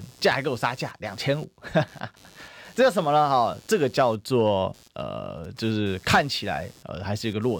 价还给我杀价两千五，这叫什么呢？哈？这个叫做呃，就是看起来呃还是一个落